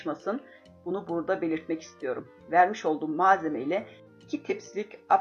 karışmasın. Bunu burada belirtmek istiyorum. Vermiş olduğum malzeme ile 2 tepsilik